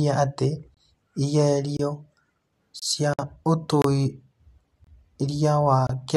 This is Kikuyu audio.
atĩ igerio cia Ũtuĩria wa